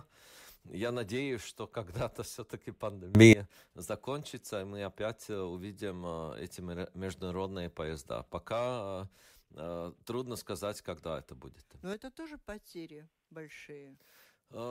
я надеюсь, что когда-то все-таки пандемия закончится, и мы опять э, увидим э, эти международные поезда. Пока э, трудно сказать, когда это будет. Но это тоже потери большие.